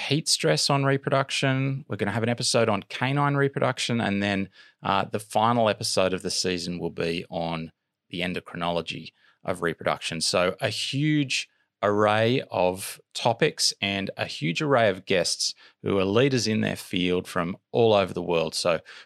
heat stress on reproduction. We're going to have an episode on canine reproduction. And then uh, the final episode of the season will be on the endocrinology of reproduction. So, a huge array of topics and a huge array of guests who are leaders in their field from all over the world. So